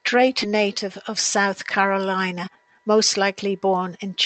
Drayton native of South Carolina, most likely born in